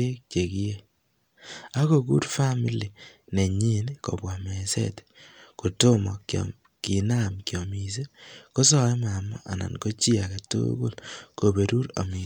beek chekiyee ak kokur family nenyin kobwa meset, kotomo kinam kiomis kosoe mama anan kochii aketukul koberur